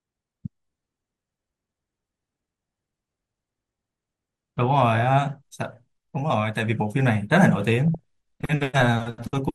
đúng rồi, á. Sợ- đúng rồi, tại vì bộ phim này rất là nổi tiếng. nên là tôi